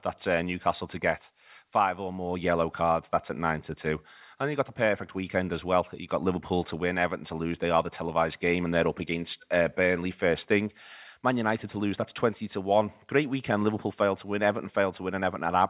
that's uh, Newcastle to get five or more yellow cards. That's at nine to two. And you got the perfect weekend as well. You got Liverpool to win, Everton to lose. They are the televised game, and they're up against uh, Burnley first thing. Man United to lose. That's twenty to one. Great weekend. Liverpool failed to win. Everton failed to win, and Everton are